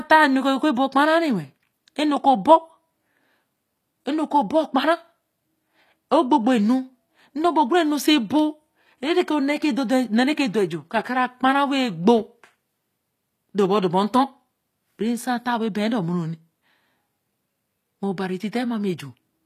ta e nu ru oku bo kpa ra re wa. enu ke bor kpa no ogbo gbo nu. nn̄o be kure nu nn̄o be re nu sa bo. re ke ne dor dor ej̄u ka ka ra kpa ra wen gbo. don bo don bo etor. nsa ta wen be nn̄ lor mure wa yī. obari tite ma mi ej̄u